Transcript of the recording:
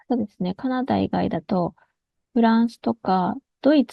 そうですね。カナダ以外だと、フランスとか、ドイツ